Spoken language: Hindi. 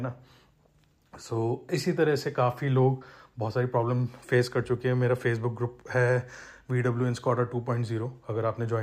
ना सो so, इसी तरह से काफ़ी लोग बहुत सारी प्रॉब्लम फेस कर चुके हैं मेरा फेसबुक ग्रुप है V W n Skoda two point zero अगर आपने ज्वाइन